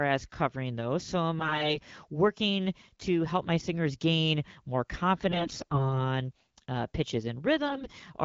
as covering those? So, am I working to help my singers gain more confidence on uh, pitches and rhythm?